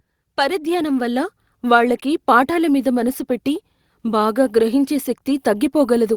పరధ్యానం వల్ల వాళ్ళకి పాఠాల మీద మనసు పెట్టి, బాగా గ్రహించే శక్తి తగ్గిపోగలదు.